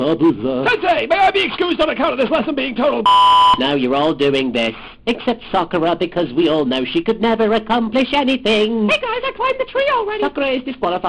Zabuza. Sensei, may I be excused on account of this lesson being total Now you're all doing this. Except Sakura, because we all know she could never accomplish anything. Hey guys, I climbed the tree already. Sakura is disqualified.